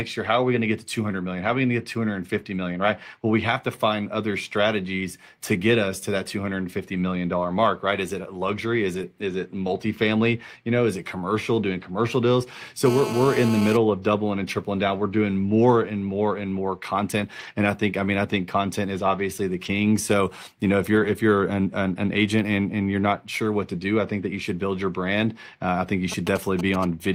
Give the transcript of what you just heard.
next year how are we going to get to 200 million? How are we going to get 250 million? Right? Well, we have to find other strategies to get us to that 250 million dollar mark. Right? Is it luxury? Is it is it multifamily? You know, is it commercial? Doing commercial deals? So we're we're in the middle of doubling and tripling down. We're doing more and more and more content. And I think, I mean, I think content is obviously the king. So, you know, if you're if you're an, an, an agent and, and you're not sure what to do, I think that you should build your brand. Uh, I think you should definitely be on